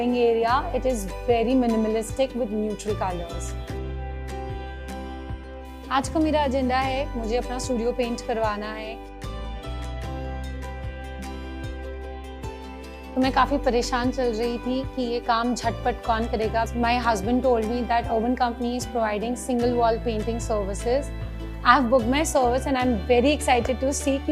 area, it is very minimalistic with neutral colors. आज का मेरा एजेंडा है मुझे अपना स्टूडियो पेंट करवाना है तो मैं काफ़ी परेशान चल रही थी कि ये काम झटपट कौन करेगा my husband told me that ओवन company is providing single wall painting services I have book my service and I am very excited to see कि